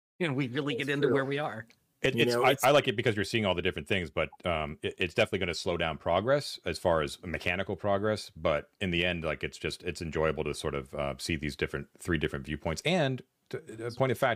and we really get into true. where we are. It, it's, know, it's I, I, like it because you're seeing all the different things, but um, it, it's definitely going to slow down progress as far as mechanical progress. But in the end, like it's just it's enjoyable to sort of uh, see these different three different viewpoints. And a uh, point of fact,